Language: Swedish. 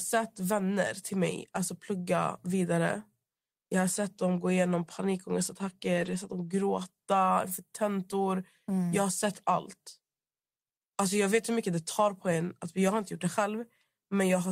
sett vänner till mig alltså plugga vidare. Jag har sett dem gå igenom panikångestattacker, jag har sett dem gråta inför tentor. Mm. Jag har sett allt. Alltså jag vet hur mycket det tar på en. Att jag har inte gjort det själv, men jag har